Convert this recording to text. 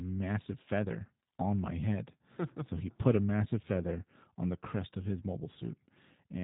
massive feather on my head. so he put a massive feather on the crest of his mobile suit.